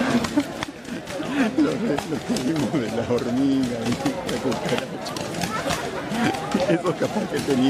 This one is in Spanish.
Los vimos de la hormiga y la cucaracha. Esos capaz que tenían